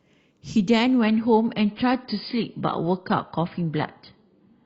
he then went home and tried to sleep but woke up coughing blood